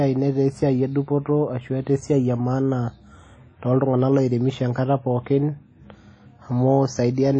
siai netaa esiai e dupoto ashu etaa esiai e maana toltung'anak loiremisho enkata pookin amu isaidia